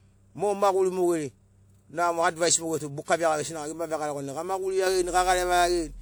mo maguri mogeri nogamo advais mogeri tu buka veaga gesi noga gema vegaragoni nai gamaguri iagirini gagareva iagirini